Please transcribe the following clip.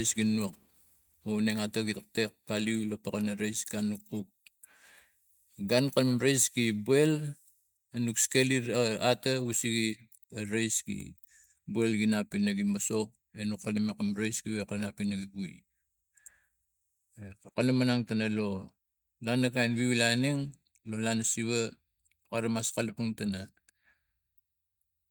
rais gi nok une graa paleu gi tektek paleu la pakana rais kano kuk gun kam rais ki boil anok skeli a atar wosege rais gi bal inap ingi masok anok kalum a kalum anang tanam lo lana kain vivila aneng lo lana siva akare mas kalapang tata